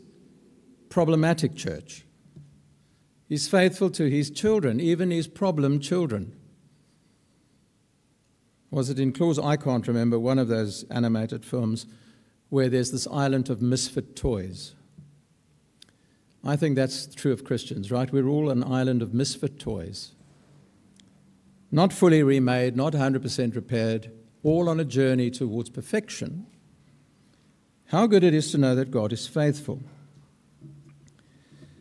problematic church. He's faithful to his children, even his problem children. Was it in Claus? I can't remember, one of those animated films where there's this island of misfit toys. I think that's true of Christians, right? We're all an island of misfit toys. Not fully remade, not 100% repaired, all on a journey towards perfection. How good it is to know that God is faithful.